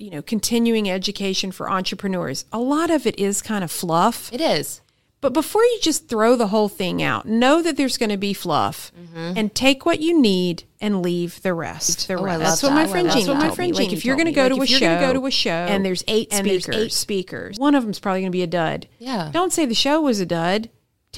you know, continuing education for entrepreneurs. A lot of it is kind of fluff. It is. But before you just throw the whole thing out, know that there's going to be fluff mm-hmm. and take what you need and leave the rest. Oh, I love That's what that. my friend Jeannie told me. Like if you're going to go to a show and there's eight speakers, one of them's probably going to be a dud. Yeah. Don't say the show was a dud.